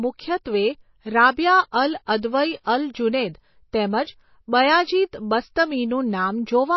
મુખ્યત્વે Rabia al Adawiya al Junaid તેમજ Bayazid બસ્તમીનું નામ જોવા